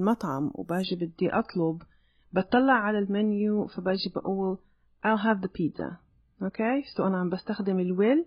المطعم وباجي بدي أطلب بطلع على المنيو فباجي بقول I'll have the pizza اوكي okay? سو so أنا عم بستخدم الويل